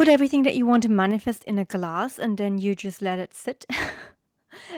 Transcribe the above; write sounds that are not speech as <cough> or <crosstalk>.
put everything that you want to manifest in a glass and then you just let it sit <laughs> <laughs>